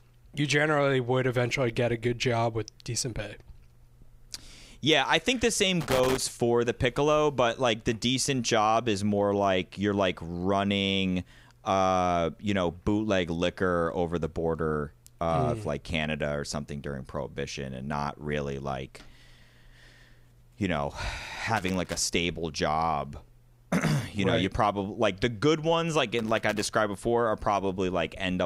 you generally would eventually get a good job with decent pay. Yeah, I think the same goes for the piccolo, but like the decent job is more like you're like running, uh, you know, bootleg liquor over the border of mm. like Canada or something during Prohibition, and not really like, you know, having like a stable job you know, right. you probably like the good ones, like in, like I described before, are probably like end